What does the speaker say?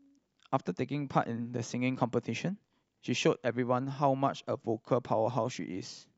after taking part in the singing competition she show everyone how much of a vocal powerhouse she is